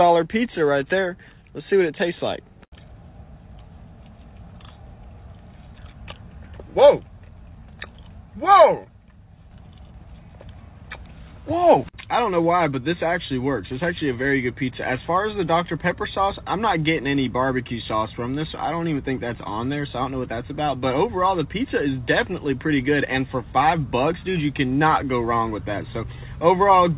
$4 pizza right there. Let's see what it tastes like. Whoa! Whoa! Whoa! I don't know why, but this actually works. It's actually a very good pizza. As far as the Dr. Pepper sauce, I'm not getting any barbecue sauce from this. I don't even think that's on there, so I don't know what that's about. But overall, the pizza is definitely pretty good. And for five bucks, dude, you cannot go wrong with that. So overall,